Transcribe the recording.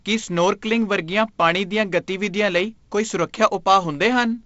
ਕੀ snorkelling ਵਰਗੀਆਂ ਪਾਣੀ ਦੀਆਂ ਗਤੀਵਿਧੀਆਂ ਲਈ ਕੋਈ ਸੁਰੱਖਿਆ ਉਪਾਅ ਹੁੰਦੇ ਹਨ?